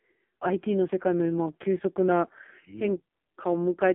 IT の世界も今急速な変化を迎え